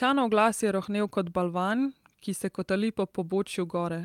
Velikanov glas je rohnel kot balvan, ki se kotali po pobočju gore.